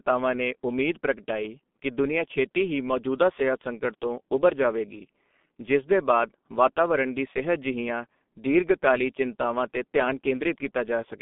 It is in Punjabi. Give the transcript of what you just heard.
ਨੇਤਾਵਾਂ ਨੇ ਉਮੀਦ ਪ੍ਰਗਟਾਈ ਕਿ ਦੁਨੀਆ ਛੇਤੀ ਹੀ ਮੌਜੂਦਾ ਸਿਹਤ ਸੰਕਟ ਤੋਂ ਉੱਭਰ ਜਾਵੇਗੀ, ਜਿਸ ਦੇ ਬਾਅਦ ਵਾਤਾਵਰਣ ਦੀ ਸਿਹਤ ਜਿਹੀਆਂ ਦੀਰਘਕਾਲੀ ਚਿੰਤਾਵਾਂ ਤੇ ਧਿਆਨ ਕੇਂਦ੍ਰਿਤ ਕੀਤਾ ਜਾ